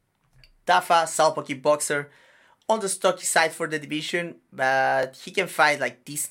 Tafa, southpaw boxer, on the stocky side for the division, but he can fight like decently